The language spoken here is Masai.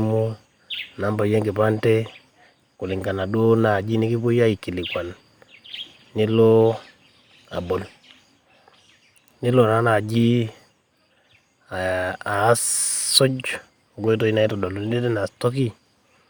esimu inambai enkipande kulinkana duo naani wenekipuoi aikilikuan nilo aput tenelo taa naaji aaasuj inkoitoi naitodoluni tine wueji